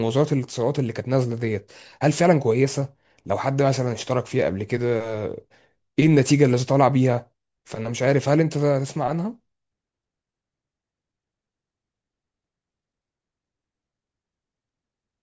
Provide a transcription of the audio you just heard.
وزارة الاتصالات اللي كانت نازلة ديت هل فعلا كويسة؟ لو حد مثلا اشترك فيها قبل كده آه، ايه النتيجة اللي طالع بيها؟ فأنا مش عارف هل أنت تسمع عنها؟